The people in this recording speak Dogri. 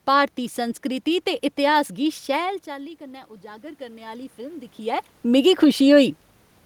भारती संस्कृति ते इतिहास गी शैल चाल्ली कन्नै उजागर करने आह्‌ली फिल्म दिक्खियै मिगी खुशी होई।